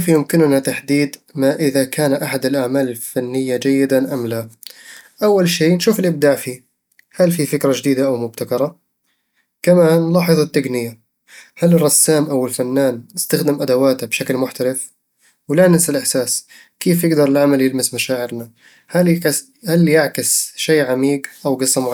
يمكننا تحديد ما إذا كان أحد الأعمال الفنية جيدًا أم لا؟ أول شيء نشوف الإبداع فيه، هل فيه فكرة جديدة أو مبتكرة؟ كمان نلاحظ التقنية، هل الرسام أو الفنان استخدم أدواته بشكل محترف؟ ولا ننسى الإحساس، كيف يقدر العمل يلمس مشاعرنا، هل يك -هل يعكس شيء عميق أو قصة